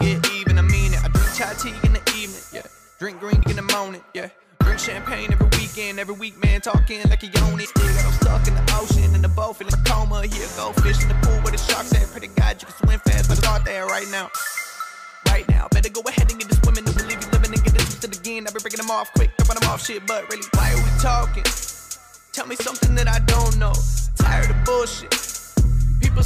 get even. I mean it. I drink chai tea in the evening, yeah. Drink green in the morning, yeah. Drink champagne every weekend, every week, man. Talking like he own still got him stuck in the ocean feeling a coma. Here go fish in the pool where the sharks at. Pretty God, you can swim fast, better start there right now. Right now, better go ahead and get this swimming. and leave you living and get this twisted again. I be breaking them off quick, throwing them off shit, but really, why are we talking? Tell me something that I don't know. Tired of bullshit. People